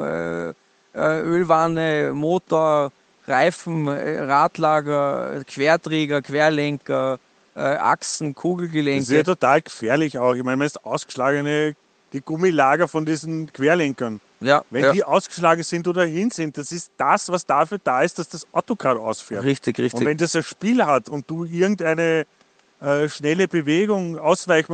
äh, äh Ölwanne, Motor, Reifen, äh, Radlager, Querträger, Querlenker, äh, Achsen, Kugelgelenke. Das ist ja total gefährlich auch. Ich meine, man ist ausgeschlagene, die Gummilager von diesen Querlenkern. Ja, Wenn ja. die ausgeschlagen sind oder hin sind, das ist das, was dafür da ist, dass das Auto gerade ausfährt. Richtig, richtig. Und wenn das ein Spiel hat und du irgendeine äh, schnelle Bewegung, Ausweichmanöver